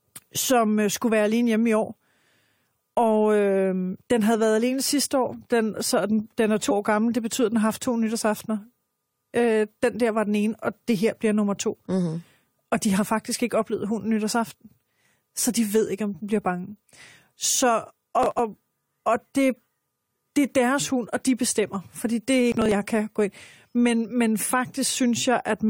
som øh, skulle være alene hjemme i år. Og øh, den havde været alene sidste år, den, så den, den er to år gammel. Det betyder, at den har haft to nytårsaftener. Øh, den der var den ene, og det her bliver nummer to. Mm-hmm. Og de har faktisk ikke oplevet hunden nytårsaften. Så de ved ikke, om den bliver bange. Så, og, og og det, det er deres hund, og de bestemmer, fordi det er ikke noget, jeg kan gå ind. Men, men faktisk synes jeg, at